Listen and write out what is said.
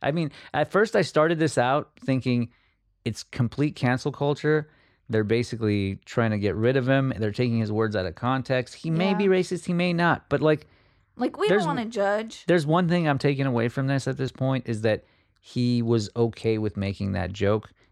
I mean, at first I started this out thinking it's complete cancel culture. They're basically trying to get rid of him. They're taking his words out of context. He may be racist, he may not, but like Like we There's- don't want to judge. there's one thing I'm taking away from this at this point is that he was okay with making that joke.